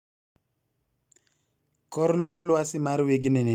kor lwasi mar wigni ni